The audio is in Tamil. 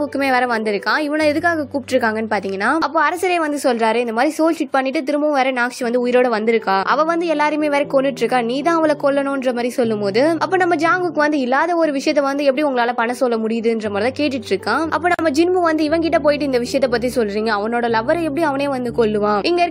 ஜாங்குக்குமே வேற வந்திருக்கான் இவனை எதுக்காக கூப்பிட்டுருக்காங்கன்னு பாத்தீங்கன்னா அப்போ அரசரே வந்து சொல்றாரு இந்த மாதிரி சோல் சிட் பண்ணிட்டு திரும்பவும் வேற நாக்ஷி வந்து உயிரோட வந்திருக்கா அவ வந்து எல்லாருமே வேற கொண்டுட்டு இருக்கா நீ தான் அவளை கொல்லணும்ன்ற மாதிரி சொல்லும் போது அப்ப நம்ம ஜாங்குக்கு வந்து இல்லாத ஒரு விஷயத்த வந்து எப்படி உங்களால பண்ண சொல்ல முடியுதுன்ற மாதிரி தான் கேட்டுட்டு இருக்கான் அப்ப நம்ம ஜின்மு வந்து இவன் கிட்ட போயிட்டு இந்த விஷயத்த பத்தி சொல்றீங்க அவனோட லவரை எப்படி அவனே வந்து கொல்லுவான் இங்க